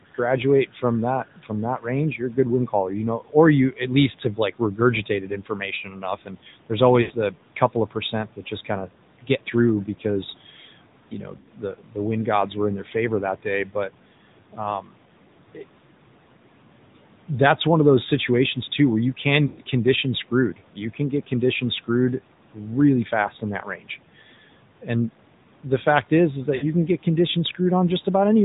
graduate from that from that range you're a good wind caller you know or you at least have like regurgitated information enough and there's always the couple of percent that just kind of get through because you know the, the the wind gods were in their favor that day, but um, that's one of those situations too where you can get condition screwed. You can get condition screwed really fast in that range, and the fact is is that you can get conditions screwed on just about any